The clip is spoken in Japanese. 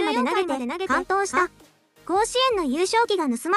回まで投げて、完投した。甲子園の優勝旗が盗ま